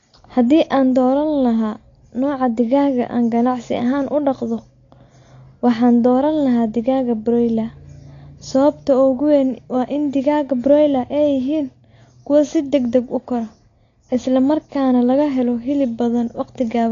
Haddii aan dooran lahaa nooca digaagga aan ganacsi ahaan u dhaqdo, waxaan dooran lahaa digaagga broiler. Sababta ugu weyn waa in digaagga broiler ay yihiin kuwo si degdeg ah u kora, isla markaana laga helo hilib badan waqti gaaban